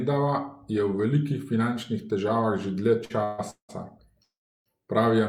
Lendava je v velikih finančnih težavah že dlje časa, pravijo